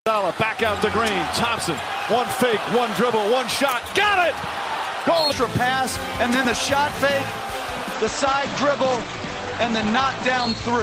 Iguodala back out to Green. Thompson, one fake, one dribble, one shot. Got it! Goal extra pass, and then the shot fake, the side dribble, and the knockdown three.